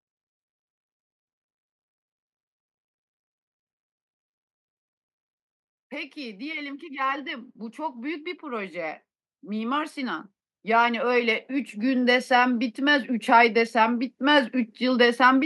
Peki diyelim ki geldim. Bu çok büyük bir proje. Mimar Sinan. Yani öyle üç gün desem bitmez, üç ay desem bitmez, üç yıl desem